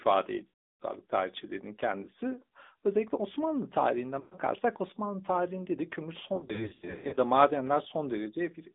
ifade ediyor uygarlık tarihçilerinin kendisi. Özellikle Osmanlı tarihinden bakarsak Osmanlı tarihinde de kömür son derece ya da madenler son derece bir